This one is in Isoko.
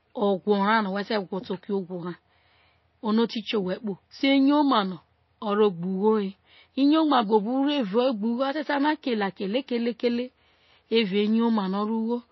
owhora eyorma no o ro egbe ugho ye eyoma buobu a te ta no a ke le a ke lekele evao